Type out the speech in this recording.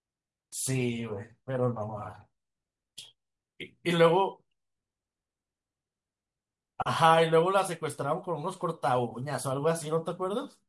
Sí, güey, pero no. güey. Y, y luego. Ajá, y luego la secuestraron con unos cortaúñas o algo así, ¿no te acuerdas?